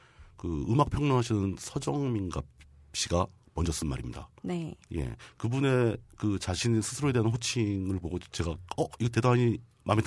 그 음악 평론하시는 서정민 갑 씨가 먼저 쓴 말입니다. 네. 예. 그분의 그 자신 스스로에 대한 호칭을 보고 제가 어, 이거 대단히 마음에